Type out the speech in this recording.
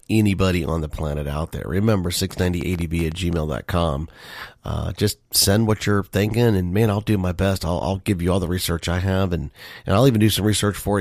anybody on the planet out there. Remember, 690adv at gmail.com. Uh, just send what you're thinking, and man, I'll do my best. I'll, I'll give you all the research I have, and, and I'll even do some research for